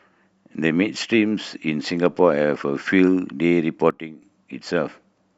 they mainstreams in Singapore have a few day reporting itself